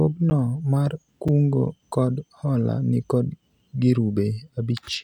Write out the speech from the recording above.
riwruogno mar kungo kod hola nikod girube abich